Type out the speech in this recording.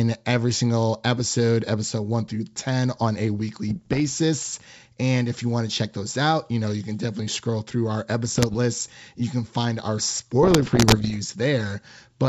every single episode, episode one through 10, on a weekly basis. And if you want to check those out, you know, you can definitely scroll through our episode list. You can find our spoiler free reviews there. But